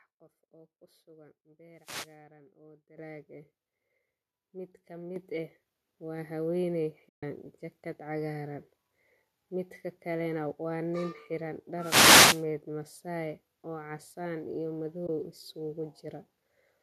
qof oo ku sugan beer cagaaran oo daraag ah. Mid ka mid ah waa ha weynay xiran jakad cagaaran. Mid ka kale nawaan nin xiran dhar dhakameed masae oo casan iyo madow isugu jira.